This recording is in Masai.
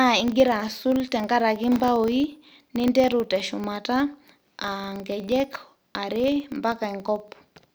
ingira asul tenkaraki mbaoi, ninteru teshumata ,aa nkejek are mpaka enkop